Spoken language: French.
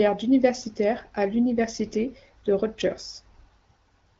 d'universitaire à l'Université Rutgers.